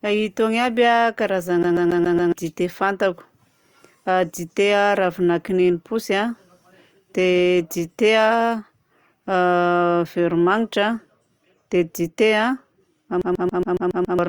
Itony aby a karazagna dite fantako: dite ravina kininim-potsy a, dia dite veromagnitra a, dia dite amboarina